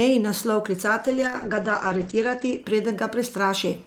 in naslov klicatelja, ga da aretirati, preden ga prestraši?